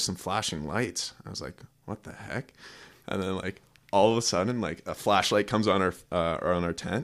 some flashing lights." I was like, "What the heck?" And then like all of a sudden, like a flashlight comes on our uh, on our tent,